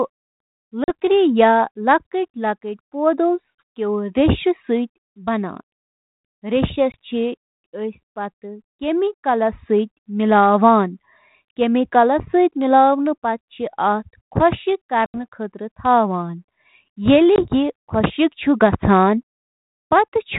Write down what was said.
لٔٹہِ آسان، یتھ ریڈنگ تہِ ونان چھِ، واریاہو وجوہاتو کِنۍ، یتھ منٛز شٲمِل چھِ: جعل سازی تہٕ کلپنگ رُکاوٕنۍ، بوزنہٕ یِنہٕ والیٚن ہٕنٛز مدد، لباس